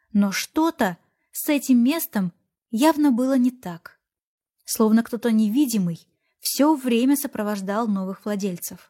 Но что-то с этим местом явно было не так. Словно кто-то невидимый все время сопровождал новых владельцев